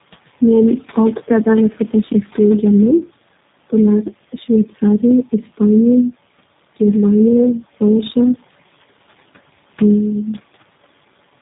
Men oltita davlatga tashrif buyurganman. Bular Shvetsariya, Ispaniya, Germaniya, Polsha